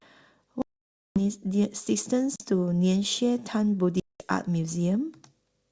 What distance to Nei Xue Tang Buddhist Art Museum